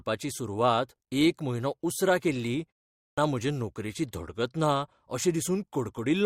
सुरवात एक म्हयनो उसरां केल्ली तेन्ना म्हजे नोकरेची धडगत ना अशें दिसून कडकडील्लों